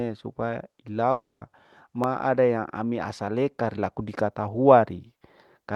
supaya ilawa ma ada yang ami asalekar laku dikata huari,